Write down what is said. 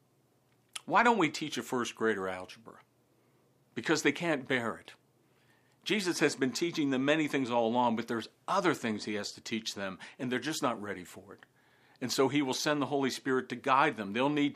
Why don't we teach a first grader algebra? Because they can't bear it. Jesus has been teaching them many things all along, but there's other things he has to teach them, and they're just not ready for it. And so he will send the Holy Spirit to guide them. They'll need